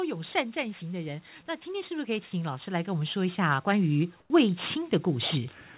勇善战型的人。那今天是不是可以请老师来跟我们说一下关于卫青的故事？